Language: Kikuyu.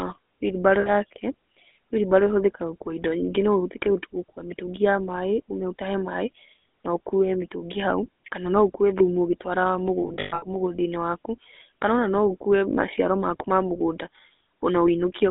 huirimbarũ yake, huirumbarũ ĩhũthikaga gũkua indo nyingĩ, no ĩhũthĩke gũkua mĩtũngi ya maaĩ, ũthie ũtahe maĩ na ũkue mĩtũngi hau. Kana no ũkue thumu ũgĩtwara mũgũnda-inĩ waku, kana ona no ũkue maciaro maku ma mũgũnda ona wũinũkie